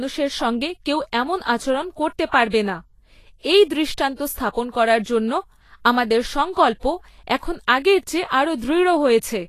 মানুষের সঙ্গে কেউ এমন আচরণ করতে পারবে না, এই দৃষ্টান্ত স্থাপন করার জন্য আমাদের সংকল্প এখন আগের চেয়ে আরও দৃঢ় হয়েছে।